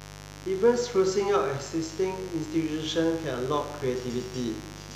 even sprucing up existing institution can unlock creativity